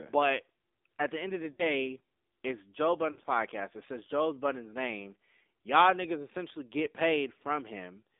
But at the end of the day, it's Joe Budden's podcast. It says Joe Budden's name. Y'all niggas essentially get paid from him.